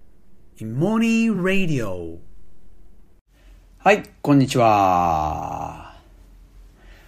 イモニーラディオはい、こんにちは。